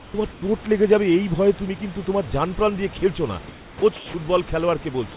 তোমার চোট লেগে যাবে এই ভয়ে তুমি কিন্তু তোমার জানপ্রাণ দিয়ে খেলছ না কোচ ফুটবল খেলোয়াড়কে বলছেন